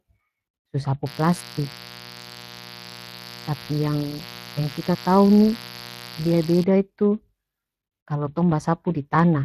sosapu plastik tapi yang yang kita tau ni dia beda itu kalo tong basapu di tanah